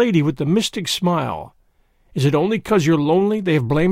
lady with the mystic smile. Is it only because you're lonely they have blamed